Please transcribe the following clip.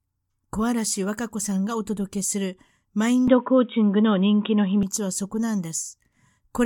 小嵐和歌子さんがお届けするマインドコーチングの人気の秘密はそこなんです。こ